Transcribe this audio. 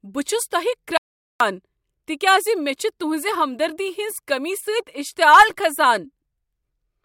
بہٕ چھس تۄہہ كرٛكہٕ دِوان تکیاز مےٚ چھُ تہنٛزِ ہمدردی ہنٛز کٔمی سۭتۍ اشتعال كھسان۔